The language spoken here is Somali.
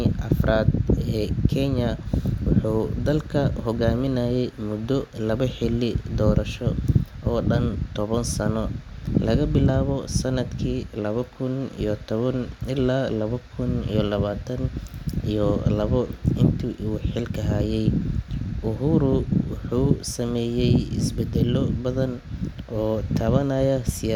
afraad ee Kenya wuxuu dalka hoggaaminayay muddo laba xilli doorasho oo dhan toban sano laga bilaabo sanadkii laba kun iyo toban ilaa laba kun iyo labaatan iyo labo. Intii uu xilka hayay, Uhuru wuxuu sameeyay isbedello badan oo taabanaya